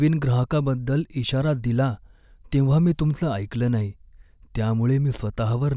ग्राहकाबद्दल इशारा दिला तेव्हा मी तुमचं ऐकलं नाही, त्यामुळे मी स्वतःवर